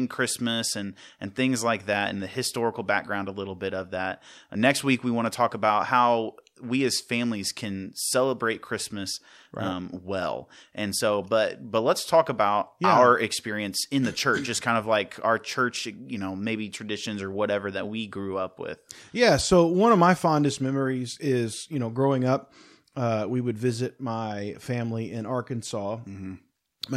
Christmas and and things like that, and the historical background a little bit of that. Uh, next week we want to talk about how we as families can celebrate Christmas right. um, well. And so, but but let's talk about yeah. our experience in the church, just kind of like our church, you know, maybe traditions or whatever that we grew up with. Yeah. So one of my fondest memories is you know growing up, uh, we would visit my family in Arkansas. Mm-hmm. My